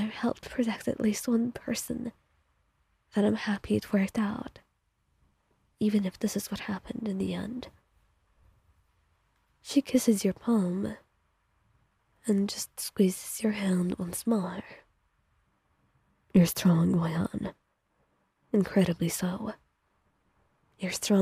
helped protect at least one person, then I'm happy it worked out. Even if this is what happened in the end. She kisses your palm and just squeezes your hand once more. You're strong, Wayan. Incredibly so. You're stronger